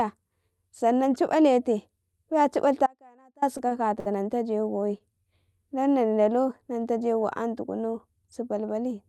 ya sa'anici ɗalete baya ci balakaya tasi ka kata me nan ta jegoyi dan nan dalau nanta jes=ƙgo an tukuna sabalƃali